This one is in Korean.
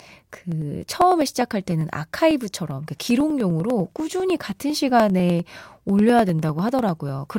그 처음에 시작할 때는 아카이브처럼 그 기록용으로 꾸준히 같은 시간에 올려야 된다고 하더라고요.